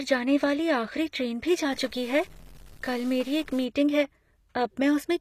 जाने वाली आख़िरी ट्रेन भी जा चुकी है? कल मेरी एक मीटिंग है, अब मैं उसमें